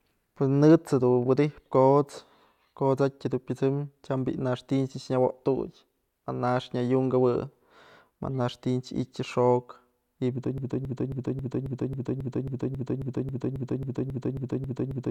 Pues nët's jedun widyjpë kot's, kot'sadyë jadun pyësëm tyam bi'i naxtiñ nëkx nyawotu'utyë më nax nya yunk jawëjë, ma nax tinchë ityën xokë ji'ib dun